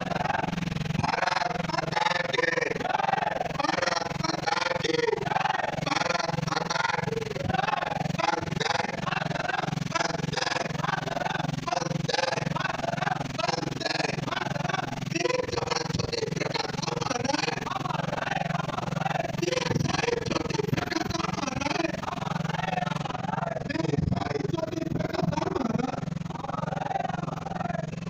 के भारत माता की भारत माता बंदर बंदर बंदर बंदर वीर जवान ज्योति प्रकाश हमारा वीर साई ज्योति प्रकाश हमारा वीर साई ज्योति प्रकाश हमारा